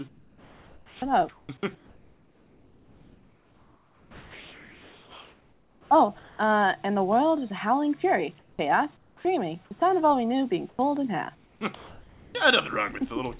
Shut up. I think you read this one. Oh, uh, and the world was a howling fury, chaos, screaming, the sound of all we knew being pulled in half. yeah, nothing wrong with a little